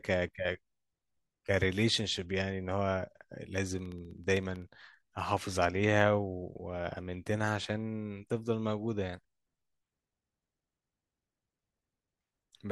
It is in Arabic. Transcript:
ك... ك... كريليشن شيب يعني ان هو لازم دايما احافظ عليها و- وامنتنها عشان تفضل موجودة يعني